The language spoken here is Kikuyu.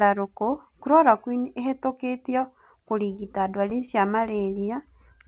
shararũku, chloroquine ihitũkitio kurigita dwari cia malaria